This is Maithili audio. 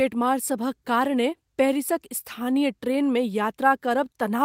पॉकेटमार सभक कारणेँ पेरिसक स्थानीय ट्रेनमे यात्रा करब